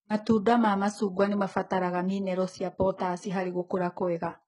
Matunda ma macungwa nĩmabataraga minerũ cia potasi harĩ gũkũra kwega.